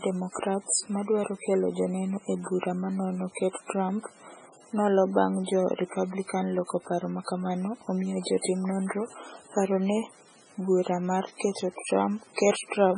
jodemokrats mardwaro kelo joneno ebura manono ker trump nolo bang jo republican loko paro makamano omiyo jotim nonro paro ne bura mar ker trump